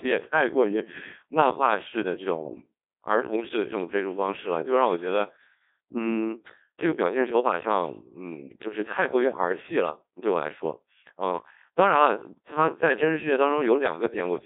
式也太过于漫画式的这种儿童式的这种追逐方式了，就让我觉得，嗯，这个表现手法上，嗯，就是太过于儿戏了，对我来说，嗯，当然了，他在真实世界当中有两个点，我觉